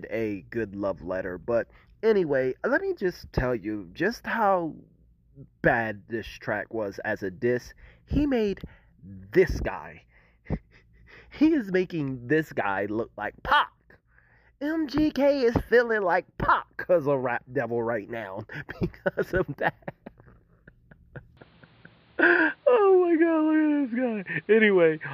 a good love letter, but anyway, let me just tell you just how bad this track was as a diss. He made this guy. he is making this guy look like pop MGK is feeling like pop because of Rap Devil right now because of that. oh my god, look at this guy. Anyway,